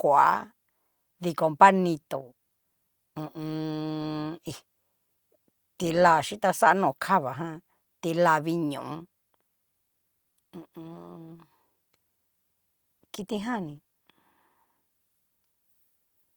tokoa, dikon panito, hu u un. hi, ti'la xhitaxa no kava ján, tila viñó, hu u un. kitijan ní.